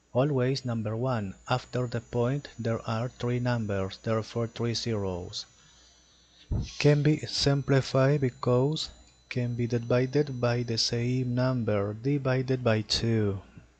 always number 1. After the point there are 3 numbers, therefore 3 zeros. Can be simplified because can be divided by the same number, divided by 2